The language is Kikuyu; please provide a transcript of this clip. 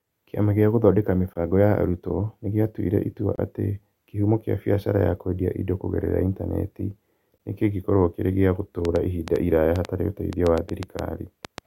Kĩama gĩa Gũthondeka Mĩbango ya Arutwo nĩ gĩatuire itua atĩ kĩhumo kĩa biacara ya kwendia indo kũgerera intaneti nĩ kĩngĩkorũo kĩrĩ kĩa gũtũũra ihinda iraya hatarĩ ũteithio wa thirikari.